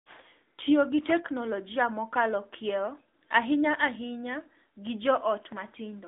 Tiyo gi teknoloji mokalo kiewo, ahinya ahinya gi jo ot matindo,